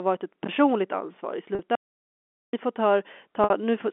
varit ett personligt ansvar i slutändan. får ta, ta, nu får, ska